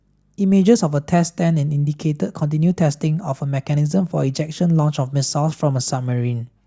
images of a test stand indicated continued testing of a mechanism for ejection launch of missiles from a submarine